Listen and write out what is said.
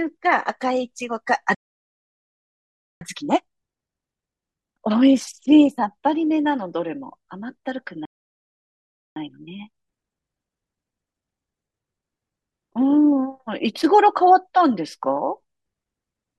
か赤いいちごか小豆ね。美味しい。さっぱりめなの、どれも。甘ったるくないのね。うん。いつ頃変わったんですか